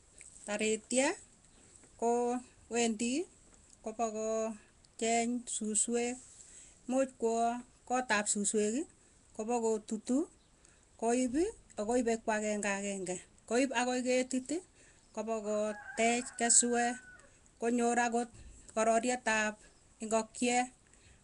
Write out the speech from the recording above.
Taritwe koo wendii kopokoo cheng suswek, much kwaa kotap suswekii, kopakotutu koipii, akoipe ko agenge agenge. Koip agoi ketitii kopakotech keswee konyor akot kororietap ngokiet